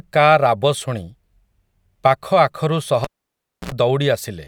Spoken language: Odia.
କା' ରାବ ଶୁଣି, ପାଖଆଖରୁ ଶହ ଦଉଡ଼ି ଆସିଲେ ।